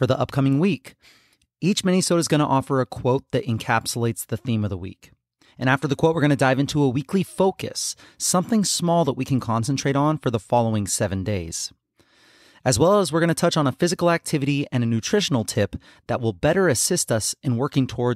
for the upcoming week. Each minisode is going to offer a quote that encapsulates the theme of the week. And after the quote, we're going to dive into a weekly focus, something small that we can concentrate on for the following seven days. As well as, we're going to touch on a physical activity and a nutritional tip that will better assist us in working towards